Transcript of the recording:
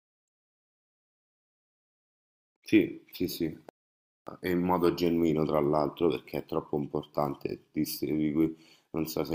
Sì, sì, sì, Ah, e in modo genuino tra l'altro perché è troppo importante distribuirli. Non so se